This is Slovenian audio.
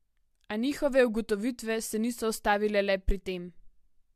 A njihove ugotovitve se niso ustavile le pri tem.